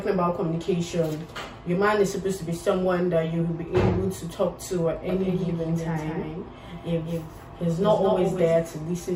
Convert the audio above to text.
about communication, your man is supposed to be someone that you will be able to talk to at any given time. If he's not always there to listen